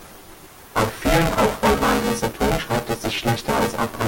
Auf vielen aufrollbaren Tastaturen schreibt es sich schlechter als auf einem